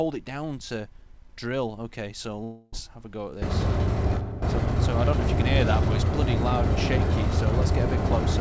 hold it down to drill. Okay, so let's have a go at this so I don't know if you can hear that, but it's bloody loud and shaky, so let's get a bit closer.